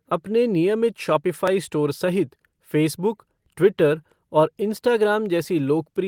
अपने नियमित Shopify store सहित फ़ेसबुक, ट्विटर और इंस्टाग्राम जैसी लोकप्रिय